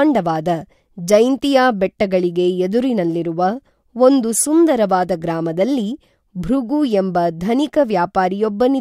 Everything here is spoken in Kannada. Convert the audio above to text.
ಬ್ರಹ್ಮಾಂಡವಾದ, ಜೈಂತಿಯಾ ಬೆಟ್ಟಗಳಿಗೆ ಎದುರಿನಲ್ಲಿರುವ, ಒಂದು ಸುಂದರವಾದ ಗ್ರಾಮದಲ್ಲಿ, ಭೃಗು ಎಂಬ ಧನಿಕ ವ್ಯಾಪಾರಿ ಯೊಬ್ಬನಿದ್ದನು